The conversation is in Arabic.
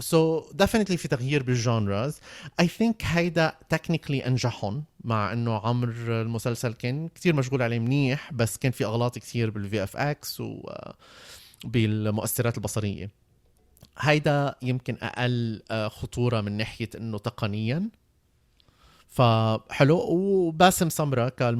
سو so ديفينتلي في تغيير بالجانرز اي ثينك هيدا تكنيكلي انجحهم مع انه عمر المسلسل كان كثير مشغول عليه منيح بس كان في اغلاط كثير بالفي اف اكس و آه، بالمؤثرات البصريه هيدا يمكن اقل خطوره من ناحيه انه تقنيا فحلو وباسم سمرة